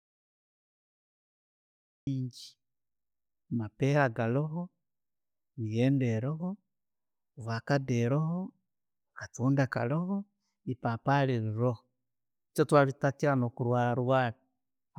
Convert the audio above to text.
bingi, amapeera garoho, emiyembe eroho, ovacado eroho, akatunda karoho, eipapari liroho. Eitwe twari tutakukira no'kurwararwara